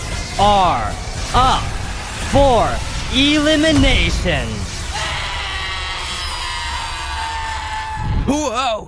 are up for elimination. Whoa!